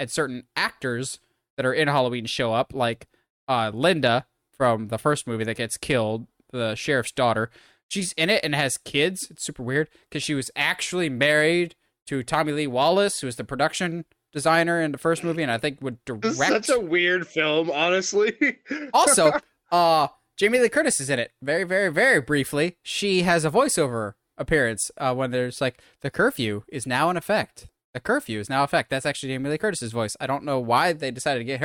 and certain actors that are in Halloween show up, like uh, Linda from the first movie that gets killed, the sheriff's daughter. She's in it and has kids. It's super weird because she was actually married to Tommy Lee Wallace, who was the production designer in the first movie, and I think would direct. Such a weird film, honestly. also, uh, Jamie Lee Curtis is in it very, very, very briefly. She has a voiceover appearance uh, when there's like the curfew is now in effect. The curfew is now in effect. That's actually Jamie Lee Curtis's voice. I don't know why they decided to get